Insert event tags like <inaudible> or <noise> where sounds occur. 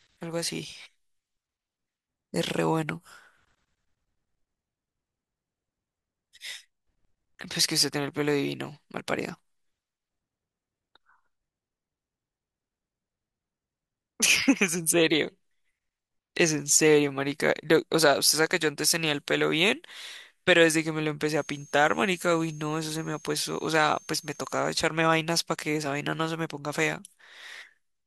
algo así. Es re bueno. Pues que usted tiene el pelo divino, mal parido. <laughs> Es en serio. Es en serio, marica. Lo- o sea, usted sabe que yo antes tenía el pelo bien, pero desde que me lo empecé a pintar, marica, uy, no, eso se me ha puesto. O sea, pues me tocaba echarme vainas para que esa vaina no se me ponga fea.